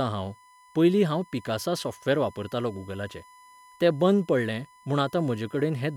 हांव, पयलीं हांव पिकासा सॉफ्टवॅर वापरतालों गुगलाचें. तें बंद पडलें, म्हूण आतां म्हजेकडेन हे